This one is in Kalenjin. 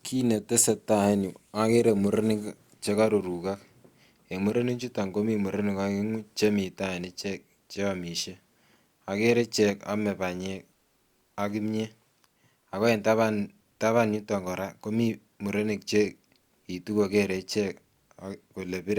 Kineteseta en yu okere murenik chekorurukok, en murenik chuton komii murenik oengu chemita en ichek cheomishe, okere cheome banyek akimnyet ako en taban yuton korak komii murenik cheite kokere ichek kole bire